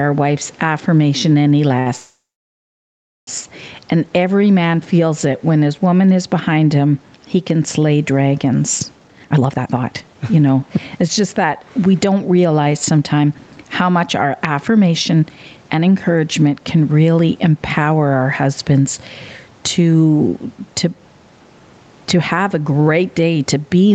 our wife's affirmation any less. And every man feels it when his woman is behind him, he can slay dragons. I love that thought you know it's just that we don't realize sometimes how much our affirmation and encouragement can really empower our husbands to to to have a great day to be